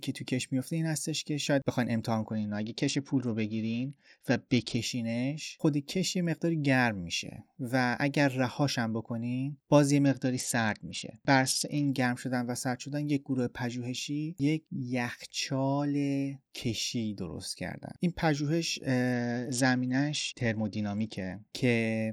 که تو کش میفته این هستش که شاید بخواین امتحان کنین و اگه کش پول رو بگیرین و بکشینش خود کش یه مقداری گرم میشه و اگر رهاش هم بکنین باز یه مقداری سرد میشه بر اساس این گرم شدن و سرد شدن یک گروه پژوهشی یک یخچال کشی درست کردن این پژوهش زمینش ترمودینامیکه که